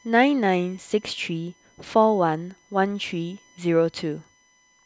nine nine six three four one one three zero two